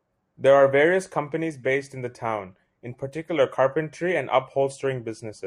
There are various companies based in the town, in particular carpentry and upholstering businesses.